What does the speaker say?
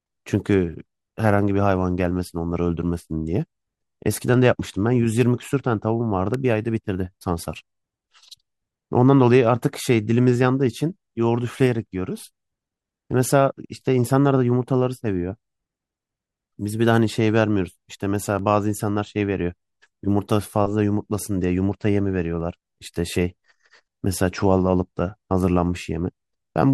Çünkü herhangi bir hayvan gelmesin, onları öldürmesin diye. Eskiden de yapmıştım ben. 120 küsür tane tavuğum vardı. Bir ayda bitirdi sansar. Ondan dolayı artık şey dilimiz yandığı için yoğurdu üfleyerek yiyoruz. E, Mesela işte insanlar da yumurtaları seviyor. Biz bir de hani şey vermiyoruz. İşte mesela bazı insanlar şey veriyor. Yumurta fazla yumurtlasın diye yumurta yemi veriyorlar. İşte şey Mesela çuvalla alıp da hazırlanmış yemi. Ben